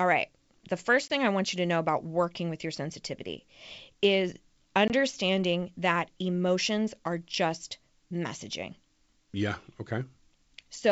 All right. The first thing I want you to know about working with your sensitivity is understanding that emotions are just messaging. Yeah. Okay.